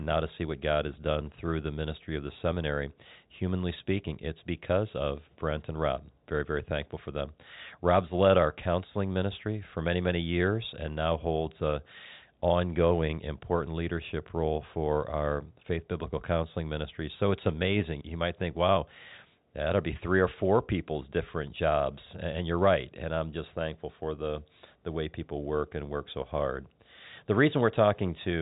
now to see what God has done through the ministry of the seminary. Humanly speaking, it's because of Brent and Rob. Very, very thankful for them. Rob's led our counseling ministry for many, many years and now holds a ongoing important leadership role for our faith biblical counseling ministry. So it's amazing. You might think, wow, that'll be three or four people's different jobs. And you're right. And I'm just thankful for the, the way people work and work so hard. The reason we're talking to